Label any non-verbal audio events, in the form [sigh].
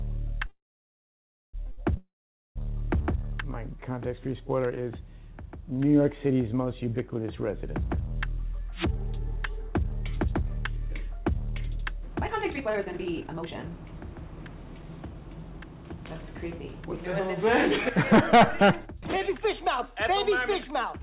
My context free spoiler is New York City's most ubiquitous resident. My context free spoiler is going to be emotion. That's creepy. What the hell is that? [laughs] baby fish mouth! baby fish mouth!